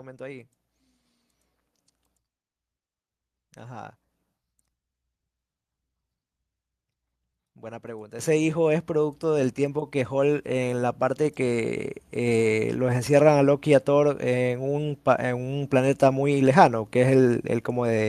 momento ahí. Ajá. Buena pregunta. Ese hijo es producto del tiempo que Hulk en la parte que eh, los encierran a Loki y a Thor en un, pa- en un planeta muy lejano, que es el, el como